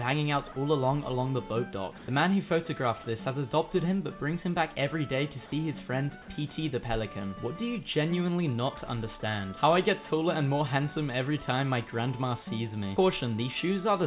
hanging out all along along the boat docks. The man who photographed this has adopted him but brings him back every day to see his friend PT the pelican. What do you genuinely not understand? How I get taller and more handsome every time my grandma sees me. Caution, these shoes are